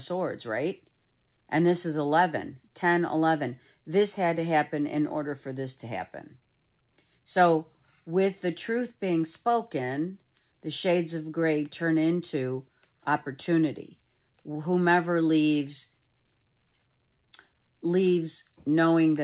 swords, right? And this is 11, 10, 11. This had to happen in order for this to happen. So with the truth being spoken, the shades of gray turn into opportunity. Whomever leaves, leaves knowing